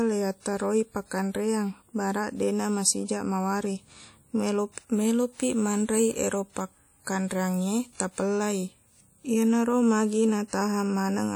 leiattaroi pakkanreang baraq deqna masijaq mawari melop- meloppiq manre i ero pakkanreangnge tapellai iyanaro magi natahang maneng